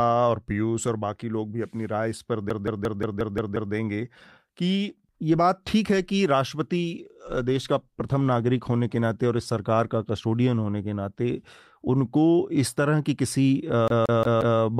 और पीयूष और बाकी लोग भी अपनी राय इस पर देंगे कि ये बात ठीक है कि राष्ट्रपति देश का प्रथम नागरिक होने के नाते और इस सरकार का कस्टोडियन होने के नाते उनको इस तरह की किसी